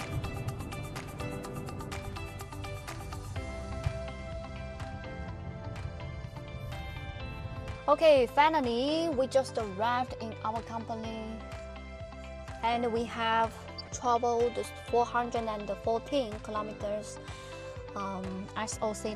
Okay, finally, we just arrived in our company and we have traveled 414 kilometers. Um, SOC